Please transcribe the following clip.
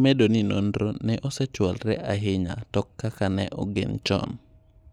omedo ni nonro ne osechwalre ahinya tokkaka ne ogen chon.